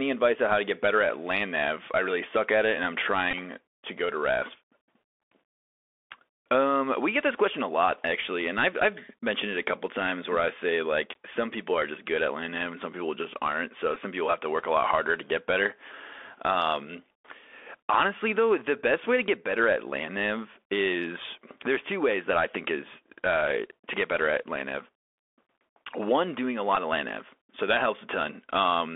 any advice on how to get better at land nav? I really suck at it and I'm trying to go to RASP. Um, we get this question a lot actually, and I've I've mentioned it a couple times where I say like some people are just good at land nav and some people just aren't. So some people have to work a lot harder to get better. Um, honestly though, the best way to get better at land nav is there's two ways that I think is uh to get better at land nav. One, doing a lot of land nav. So that helps a ton. Um,